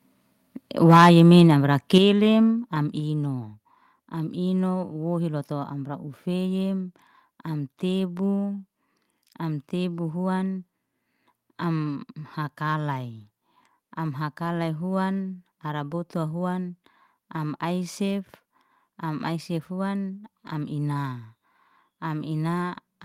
wayamem am rekelen, am imnu. Am inu wuhi lotu amra ufayaem, am tebu, am tebu huan, am hakalai, am hakalai huan, arabotu huan, am aisef, am ai sefuan, am ina, am ina